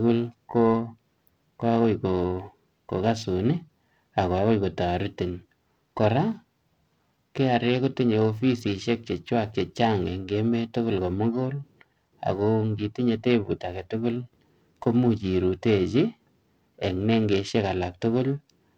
ko akoikokosun akoi ako kotoretin kora kra kotinye ofisishek chechwak chechang en emet tugul komuguli ako ngitinye tebu agetugul komuch irutechi en nengeshek alak tuguli